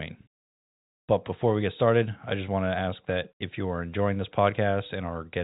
But before we get started, I just want to ask that if you are enjoying this podcast and are